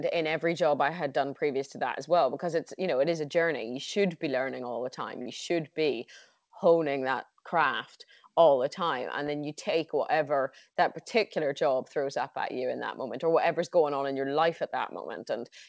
in every job I had done previous to that as well, because it's you know it is a journey. You should be learning all the time. You should be honing that craft all the time. And then you take whatever that particular job throws up at you in that moment or whatever's going on in your life at that moment. And,